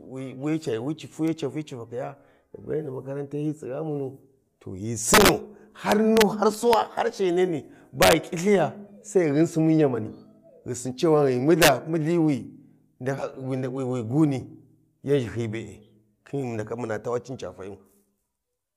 ci Siwiltha we ya fi cifakhiya ghi bayen ɗi makarantai hyi tsiga ha munu. To ghi sinnau har munu har suwa har dhigharene ba ghi ƙilthiya sai ghi ghinsh mun yemani ghi sin cewa ghi multha multhi wi ndaka wi yan ʒhahyiyi be’e khin muna tawa khin ci ni ca fa yu.